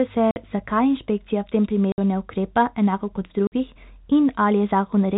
se je, zakaj inšpekcija v tem primeru ne ukrepa enako kot v drugih in ali je zakon